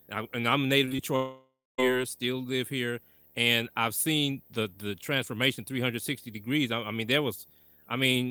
I, and I'm a native Detroiter, here, still live here, and I've seen the the transformation 360 degrees. I, I mean, there was, I mean,